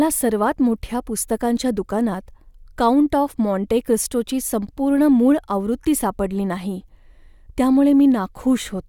सर्वात मोठ्या पुस्तकांच्या दुकानात 'काउंट ऑफ मॉन्टे क्रिस्टो'ची संपूर्ण मूळ आवृत्ती सापडली नाही त्यामुळे मी नाखूष होतो.